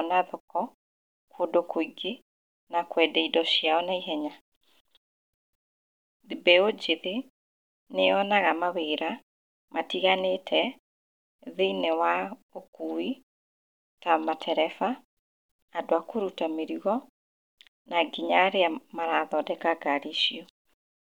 kwona thoko kũndũ kũingĩ na kwendia indo ciao naihenya. Mbeũ njĩthĩ nĩ yonaga mawĩra matiganĩte thĩiniĩ wa ũkui ta matereba, andũ a kũruta mĩrigo, na nginya arĩa marathondeka ngari icio.